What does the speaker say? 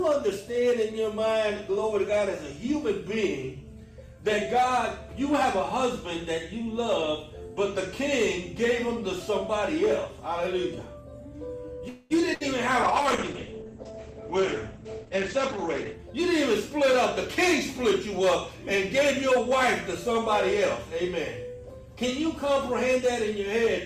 understand in your mind, glory to God, as a human being, that God, you have a husband that you love but the king gave them to somebody else. Hallelujah. You didn't even have an argument with her and separated. You didn't even split up. The king split you up and gave your wife to somebody else. Amen. Can you comprehend that in your head